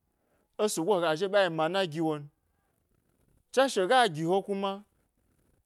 esugo ega zhi wo ɓa yi mana gi wun tswashe ga giwo kura